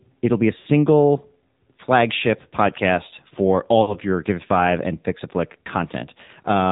it'll be a single flagship podcast for all of your Give It Five and Fix a Flick content.